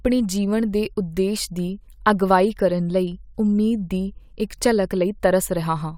ਆਪਣੇ ਜੀਵਨ ਦੇ ਉਦੇਸ਼ ਦੀ ਅਗਵਾਈ ਕਰਨ ਲਈ ਉਮੀਦ ਦੀ ਇੱਕ ਝਲਕ ਲਈ ਤਰਸ ਰਿਹਾ ਹਾਂ।